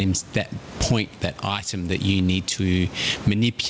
that point that item that you need to